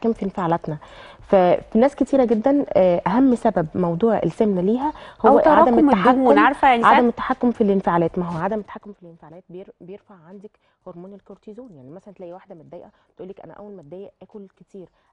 في انفعالاتنا ففي ناس كتيره جدا آه، اهم سبب موضوع السمنه ليها هو عدم التحكم عارفه يعني عدم التحكم في الانفعالات ما هو عدم التحكم في الانفعالات بيرفع عندك هرمون الكورتيزون يعني مثلا تلاقي واحده متضايقه تقول لك انا اول ما اتضايق اكل كتير